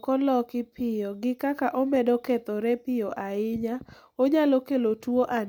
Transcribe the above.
okoloki piyo gikaka omedo kethore piyo ahinya onyalo kelo tuo